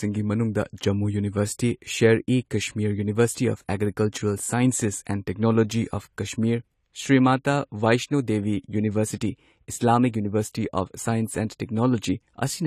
ꯃꯅꯨꯡꯗ Jammu university, Sher e Kashmir university of agricultural sciences and technology of Kashmir, Shri Mata Vaishno Devi university, Islamic university of science and technology